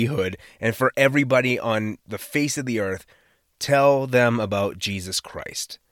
and for everybody on the face of the earth. Tell them about Jesus Christ